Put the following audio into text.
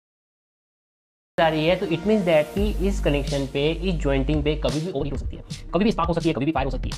जा रही है तो इट मीन्स दैट कि इस कनेक्शन पे इस ज्वाइंटिंग पे कभी भी ओवर हीट हो सकती है कभी भी स्पार्क हो सकती है कभी भी फायर हो सकती है